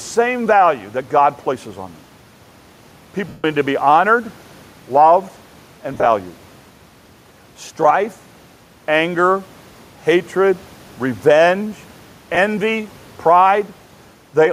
same value that God places on them. People need to be honored, loved, and valued strife, anger, hatred, revenge, envy, pride, they